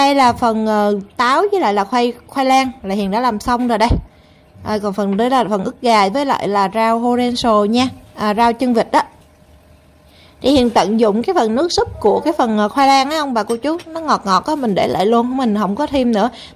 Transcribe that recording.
đây là phần táo với lại là khoai khoai lang là hiền đã làm xong rồi đây à, còn phần đây là phần ức gà với lại là rau horenso nha à, rau chân vịt đó thì hiền tận dụng cái phần nước súp của cái phần ờ, khoai lang á ông bà cô chú nó ngọt ngọt á mình để lại luôn mình không có thêm nữa